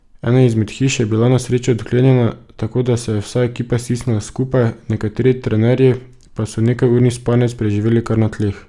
Ena izmed hiš je bila na srečo odklenjena, tako da se je vsa ekipa stisnila skupaj, nekateri trenerji pa so nekajurni spanec preživeli kar na tleh.